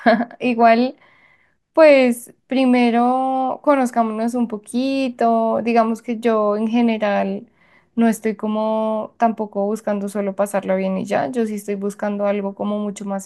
Igual, pues primero conozcámonos un poquito. Digamos que yo en general no estoy como tampoco buscando solo pasarla bien y ya. Yo sí estoy buscando algo como mucho más